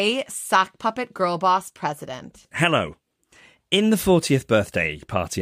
sock puppet girl boss president. Hello. In the 40th birthday party